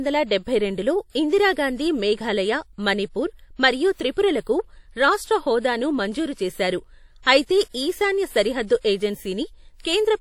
వందల డబ్బై రెండులో, ఇందిరాగాంధీ మేఘాలయ, మణిపూర్ మరియు త్రిపురలకు రాష్ట్ర హోదాను మంజూరు చేశారు, అయితే ఈశాన్య సరిహద్దు ఏజెన్సీని కేంద్రపాలిత